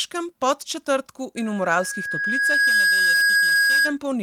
Podčetrtku in v Moravskih Toplicah je na voljo skupno sedem